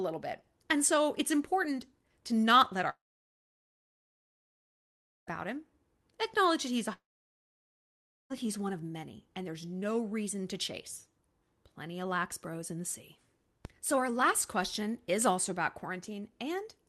little bit. And so it's important to not let our about him, acknowledge that he's a that he's one of many and there's no reason to chase. Plenty of lax bros in the sea. So, our last question is also about quarantine and